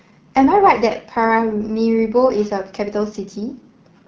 am I right that Paramaribo is a capital city